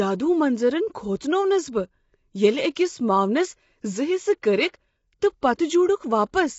جادو منظرن كھوژنوونس بہٕ ییٚلہِ اكِس معاون ٲڑٕ كرِكھ تہٕ پتہٕ جوٗڑُكھ واپس۔